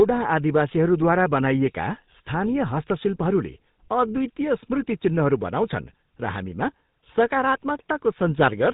टोडा आदिवासीहरूद्वारा बनाइएका स्थानीय हस्तशिल्पहरूले अद्वितीय स्मृति चिन्हहरू बनाउँछन् र हामीमा सकारात्मकताको सञ्चार